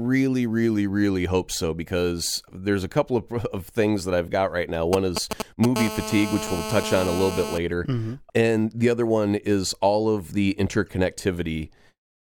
really, really, really hope so because there's a couple of, of, things that I've got right now. One is movie fatigue, which we'll touch on a little bit later. Mm-hmm. And the other one is all of the interconnectivity